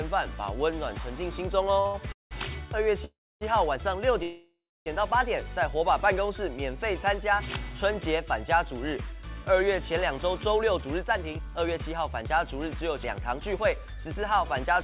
饭，把温暖存进心中哦。二月七号晚上六点到八点，在火把办公室免费参加春节返家主日。二月前两周周六、主日暂停，二月七号返家主日只有两堂聚会，十四号返家